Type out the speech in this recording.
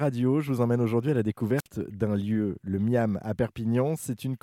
Radio, je vous emmène aujourd'hui à la découverte d'un lieu, le Miam à Perpignan. C'est une